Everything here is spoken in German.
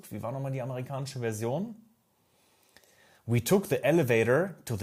Wie war nochmal die amerikanische Version? We took the elevator to the